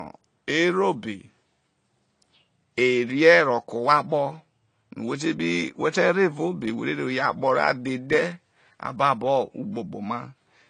e ro obei, ene roke ohwo akpo, no whe bi, no whe no evao obei, whe re yere akpo ra dhe dhe ababo ukpokpoma